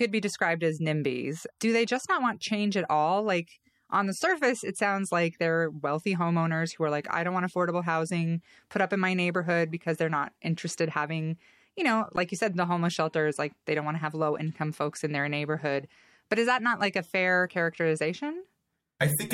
could be described as NIMBYs, do they just not want change at all? Like, on the surface, it sounds like they're wealthy homeowners who are like, I don't want affordable housing put up in my neighborhood because they're not interested having, you know, like you said, the homeless shelters, like they don't want to have low income folks in their neighborhood. But is that not like a fair characterization? I think